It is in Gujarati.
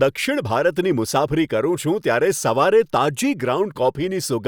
દક્ષિણ ભારતની મુસાફરી કરું છું ત્યારે સવારે તાજી ગ્રાઉન્ડ કોફીની